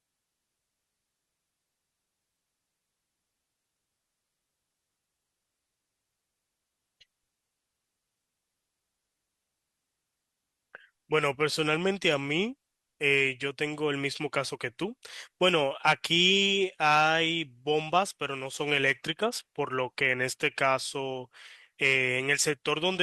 Bueno, personalmente a mí, eh, yo tengo el mismo caso que tú. Bueno, aquí hay bombas, pero no son eléctricas, por lo que en este caso, eh, en el sector donde